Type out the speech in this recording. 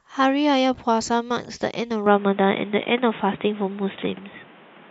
Hari Raya Puasa marks the end of Ramadan and the end of fasting for Muslims